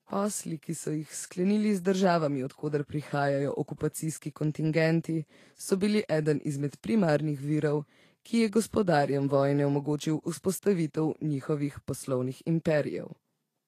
Posli, ki so jih sklenili z državami, od koder prihajajo okupacijski kontingenti, so bili eden izmed primarnih virov, ki je gospodarjem vojne omogočil vzpostavitev njihovih poslovnih imperijev.